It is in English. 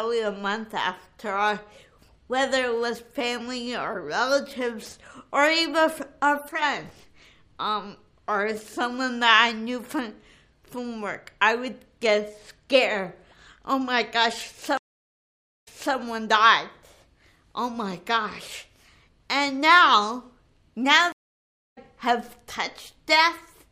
probably a month after whether it was family or relatives or even a friend um, or someone that I knew from, from work. I would get scared. Oh my gosh, someone died. Oh my gosh. And now, now have touched death.